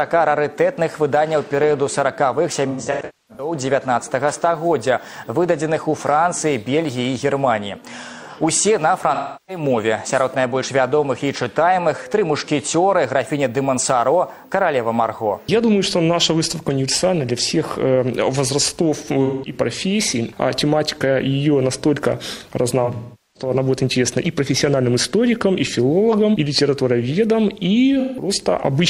40 рарытэтных выданняў перыяду 40-х 70-х гадоў 19 стагоддзя, выдадзеных у Франции, Бельгии и Германии усе на французской мове. Сярод найбольш вядомых і чытаемых тры мушкетёры, графіня Демонсаро, королева Марго. Я думаю, что наша выставка универсальна для всех э, возрастов э, профессий. А тематика ее настолько разнообразна, что она будет интересна и профессиональным историкам, и филологам, и литературоведам, и просто обычным